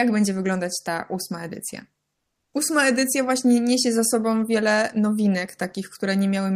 jak będzie wyglądać ta ósma edycja. Ósma edycja właśnie niesie za sobą wiele nowinek, takich, które nie miały